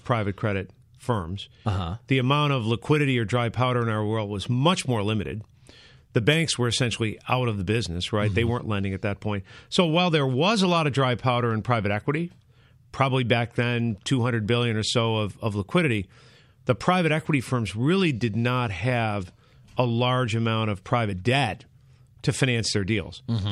private credit firms. Uh-huh. The amount of liquidity or dry powder in our world was much more limited. The banks were essentially out of the business, right? Mm-hmm. They weren't lending at that point. So while there was a lot of dry powder in private equity, probably back then 200 billion or so of, of liquidity, the private equity firms really did not have a large amount of private debt to finance their deals. Mm-hmm.